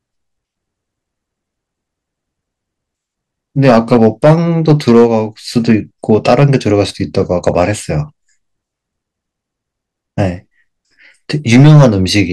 근데 아까 뭐 빵도 들어갈 수도 있고, 다른 게 들어갈 수도 있다고 아까 말했어요. 네. 되- 유명한 음식이에요.